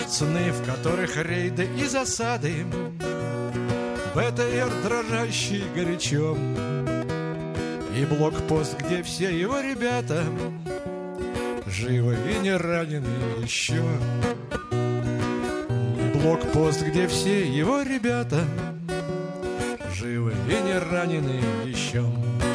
Сны, в которых рейды и засады, БТР дрожащий горячом. и блокпост, где все его ребята живы и не ранены еще. И блокпост, где все его ребята живы и не ранены еще.